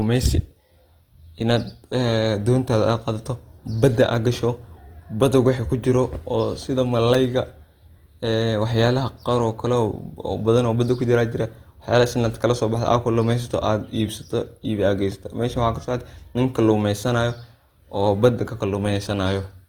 kaluumeysi, inad ee dontaada qadato, bada ad gasho, bada waxa kujiro oosida malalyga ee wax yalaha qar oo kale oo badan oo bada kujiro aya jiraa, wax yalahaas inad kalaso baxdo od kalumeysato ad ibsato, ib ad geysato, meshan waxaa kasocda nin kaluumesanayo oo bada ka kaluumesanayo